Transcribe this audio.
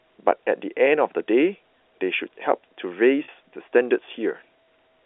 but at the end of the day they should help to raise the standards here